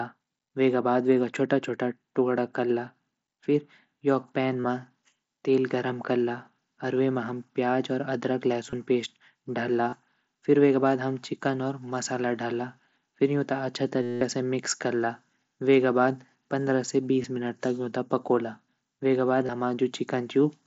और एक बर्तन म रखला फिर सब्ज़ी पर हम तेल नमक और मसाला डाली के वेता अच्छा तरीक़ा से मिक्स कल्ला फिर हम सब्ज़ी त ओवन म द्वि सौ डिग्री प बीस से तीस मिनट तक भूनणों राख ला वेगा बाद हमा सब्ज़ी तैयार वे